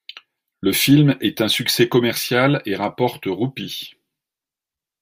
Le film est un succès commerciales et rapporte roupies.